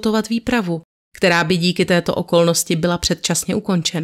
sabotovat výpravu, která by díky této okolnosti byla předčasně ukončena.